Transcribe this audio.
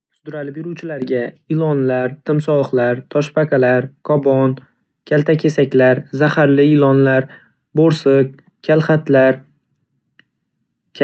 Sudralib yuruvchilarga: Ilonlar, timsohlar, toshbaqalar, qobon, kaltakesaklar, zaharli ilonlar, bo‘rsiq, kalxatlar